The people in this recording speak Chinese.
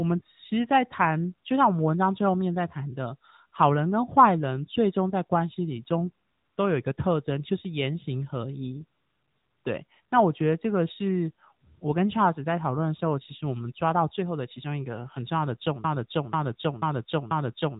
我们其实，在谈，就像我们文章最后面在谈的，好人跟坏人，最终在关系里中都有一个特征，就是言行合一。对，那我觉得这个是我跟 Charles 在讨论的时候，其实我们抓到最后的其中一个很重要的重